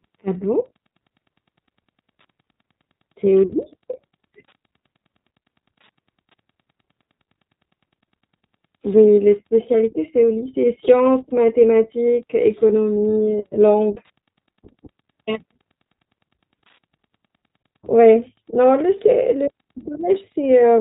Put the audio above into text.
Ah bon? C'est au lycée? Oui, les spécialités, c'est au lycée. Sciences, mathématiques, économie, langue. Ouais. Non, le, c'est- le collège, c'est